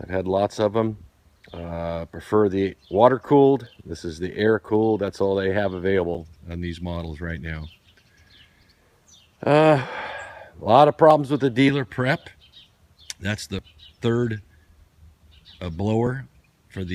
I've had lots of them. Uh, prefer the water cooled. This is the air cooled. That's all they have available on these models right now. Uh, a lot of problems with the dealer prep. That's the third uh, blower for